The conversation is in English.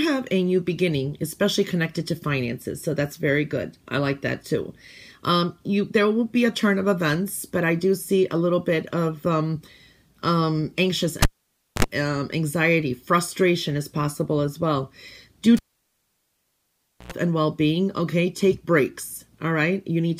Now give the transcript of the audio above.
have a new beginning, especially connected to finances. So that's very good. I like that too. Um, you There will be a turn of events, but I do see a little bit of... Um, um, anxious um, anxiety, frustration is possible as well. Do and well being, okay? Take breaks, all right? You need